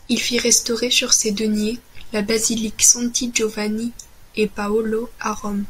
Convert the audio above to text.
Il fit restaurer sur ses deniers la basilique Santi Giovanni e Paolo à Rome.